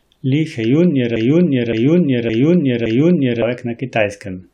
Li Hejun je človek na Kitajskem.